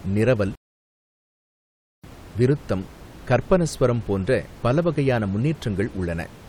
நிரவல், விருத்தம், கற்பனஸ்வரம் போன்ற பல வகையான முன்னேற்றங்கள் உள்ளன.